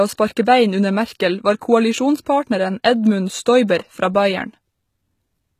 å sparke bein under Merkel var koalisjonspartneren Edmund Stoiber fra Bayern.